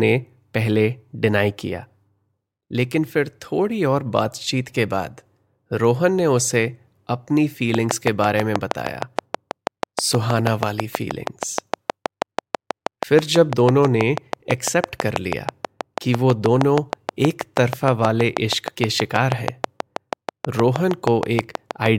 ने पहले डिनाई किया लेकिन फिर थोड़ी और बातचीत के बाद रोहन ने उसे अपनी फीलिंग्स के बारे में बताया सुहाना वाली फीलिंग्स फिर जब दोनों ने एक्सेप्ट कर लिया कि वो दोनों एक तरफा वाले इश्क के शिकार हैं रोहन को एक